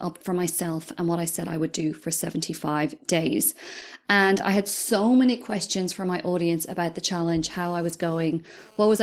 up for myself and what I said I would do for 75 days. And I had so many questions from my audience about the challenge, how I was going, what was I doing,